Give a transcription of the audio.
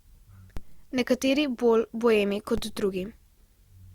Nekateri bolj boemi kot drugi.